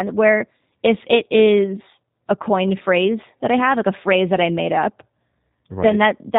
where if it is a coined phrase that I have, like a phrase that I made up, right. then that